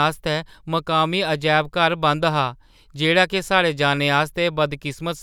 आस्तै मकामी अजैब घर बंद हा, जेह्‌ड़ा के साढ़े जाने आस्तै बदकिस्मत